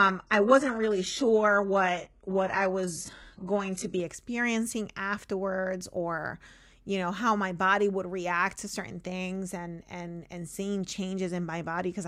Um, I wasn't really sure what what I was going to be experiencing afterwards, or you know how my body would react to certain things, and and and seeing changes in my body because